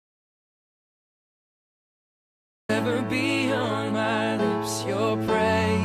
ever be on my lips. Your praise